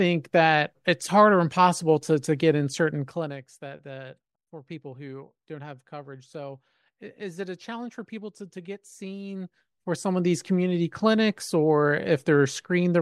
think that it's hard or impossible to, to get in certain clinics that that for people who don't have coverage so is it a challenge for people to, to get seen for some of these community clinics or if they're screened the